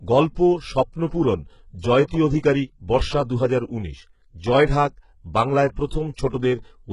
গল্প 'স্বপ্ন পূরণ', জয়তী অধিকারী, বর্ষা দুহাজার উনিশ। 'জয়ঢাক', বাংলায় প্রথম ছোটোদের